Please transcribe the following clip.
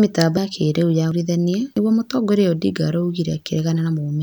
mĩtambo ya kĩrĩu ya gũthũrĩthanĩa," nĩguo mũtongorĩa Odinga araugĩre akĩregana na maumĩrĩra